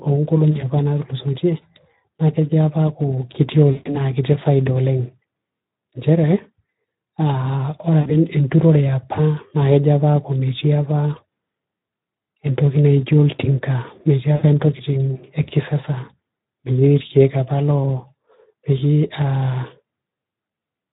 onkolong'i apa natulusoitie, na kejo apa aaku kiti na ketii faida oleng'. Njere, ah ore enturore eapa na kejo apa aaku metii entoki naijo oltinka. Metii ntokitin ekisasa. Metii irkeek apa lopiki ah